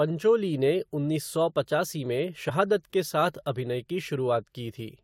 पंचोली ने उन्नीस सौ पचासी में शहादत के साथ अभिनय की शुरुआत की थी।